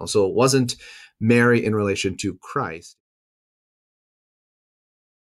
So it wasn't Mary in relation to Christ, it was Mary in relation to the